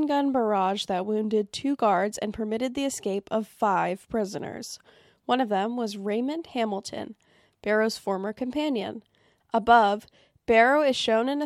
gun barrage that wounded two guards and permitted the escape of five prisoners. One of them was Raymond Hamilton, Barrow's former companion. Above, Barrow is shown in a